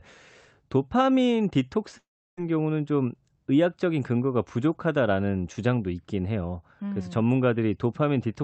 도파민 디톡스 경우는 좀 의학적인 근거가 부족하다라는 주장도 있긴 해요. 그래서 음. 전문가들이 도파민